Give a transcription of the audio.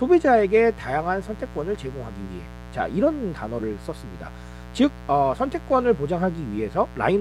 소비자에게 다양한 선택권을 제공하기 위해 자 이런 단어를 썼습니다. 즉 어, 선택권을 보장하기 위해서 라인업을